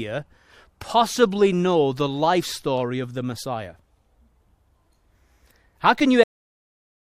possibly know the life story of the Messiah? How can you